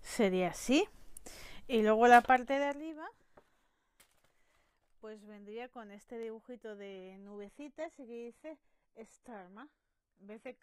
Sería así. Y luego la parte de arriba, pues vendría con este dibujito de nubecitas y que dice Starma. En vez de